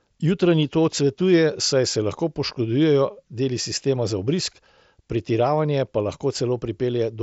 Jutarnji to odsvetuje, saj se lahko poškodujejo deli sistema za vbrizg, pretiravanje pa lahko celo pripelje